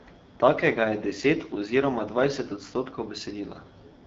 Takega je deset oziroma dvajset odstotkov besedila.